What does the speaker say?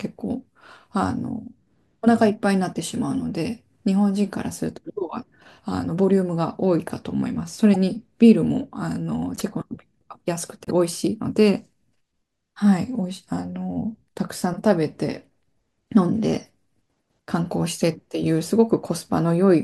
結構、あの、お腹いっぱいになってしまうので、日本人からすると、量は、あの、ボリュームが多いかと思います。それに、ビールも、あの、チェコの安くて美味しいので、はい、おいし、あの、たくさん食べて、飲んで、観光してっていう、すごくコスパの良い